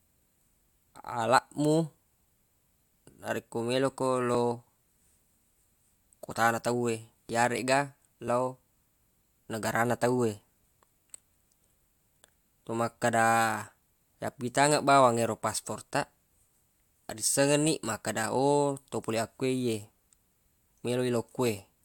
alaq mu narekko meloq ko lo kotana tawwe yaregga lau negara na tawwe to makkeda yappitangeng bawang ero paspor taq madissengenni makkeda oh to pole akke ye melo lau kuwe.